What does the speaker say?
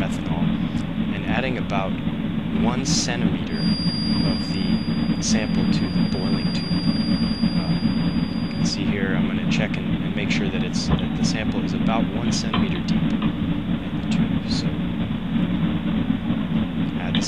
methanol, and adding about one centimeter of the sample to the boiling tube. Uh, you can see here, I'm going to check and, and, make sure that, it's, that the sample is about one centimeter deep.